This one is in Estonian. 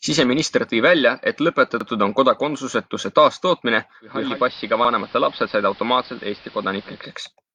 Siseminister tõi välja, et lõpetatud on kodakondsusetuse taastootmine, kui halli passiga vanemate lapsed said automaatselt Eesti kodanikeks.